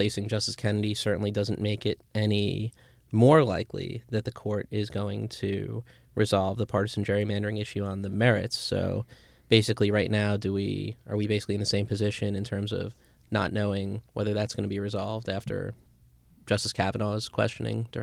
replacing Justice Kennedy certainly doesn't make it any more likely that the court is going to resolve the partisan gerrymandering issue on the merits. So basically right now do we are we basically in the same position in terms of not knowing whether that's going to be resolved after Justice Kavanaugh's questioning during